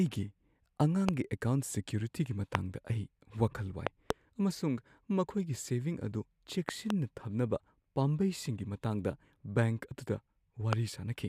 ꯑꯩꯒꯤ ꯑꯉꯥꯡꯒꯤ ꯑꯦꯀꯥꯎꯟꯠ ꯁꯤꯀ꯭ꯌꯨꯔꯤꯇꯤꯒꯤ ꯃꯇꯥꯡꯗ ꯑꯩ ꯋꯥꯈꯜ ꯋꯥꯏ ꯑꯃꯁꯨꯡ ꯃꯈꯣꯏꯒꯤ ꯁꯦꯚꯤꯡ ꯑꯗꯨ ꯆꯦꯛꯁꯤꯟꯅ ꯊꯝꯅꯕ ꯄꯥꯝꯕꯩꯁꯤꯡꯒꯤ ꯃꯇꯥꯡꯗ ꯕꯦꯡꯛ ꯑꯗꯨꯗ ꯋꯥꯔꯤ ꯁꯥꯅꯈꯤ